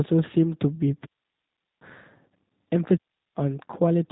also seem to be emphasis on quality